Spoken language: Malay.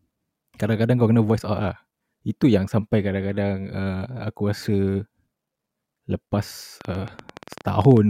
kadang-kadang kau kena voice out lah itu yang sampai kadang-kadang uh, aku rasa lepas uh, setahun